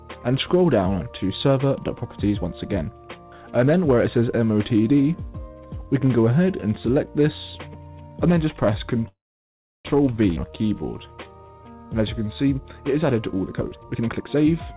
and scroll down to server.properties once again. And then where it says MOTD, we can go ahead and select this, and then just press Ctrl V your keyboard. And as you can see, it is added to all the code. We can then click save,